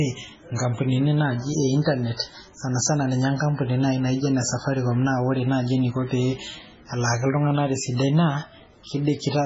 ore inkampunini naaji e internet sana sana enkampuni e safaricom naa ore naaji eniko pee elaaki iltung'anak tesidai naa